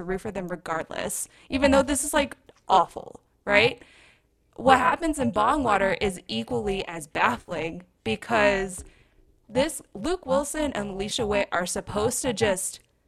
root for them regardless, even though this is like awful, right? what happens in Bong Water is equally as baffling because this Luke Wilson and Alicia Witt are supposed to just